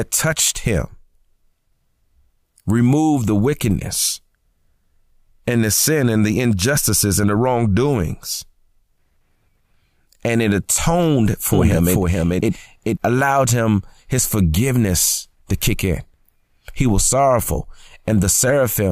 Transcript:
that touched him removed the wickedness and the sin and the injustices and the wrongdoings. And it atoned for him. It, it allowed him his forgiveness to kick in. He was sorrowful. And the seraphim